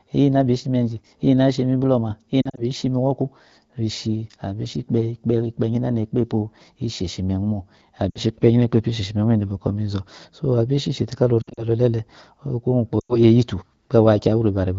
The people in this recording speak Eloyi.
iyina abi shimi eji iyina gbi shimi ibubma iyima gbi shimi wɔku ishi abishi ikpenyi nana ikpepo isheshi meøu moi abishiikpenyi nana ikepo iyi mizɔte ishshi meyu mole le e-e abishi ifate lori ele lori ela kuwo ngu ukpo eyitu kyawu ribariba